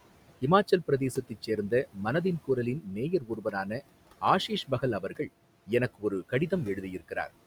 ஹிமாச்சல் பிரதேசத்தைச் சேர்ந்த மனதின் குரலின் நேயர் ஒருவரான ஆஷீஷ் பஹல் அவர்கள் எனக்கு ஒரு கடிதம் எழுதியிருக்கிறார்.